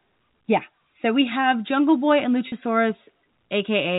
Yeah. So we have Jungle Boy and Luchasaurus, aka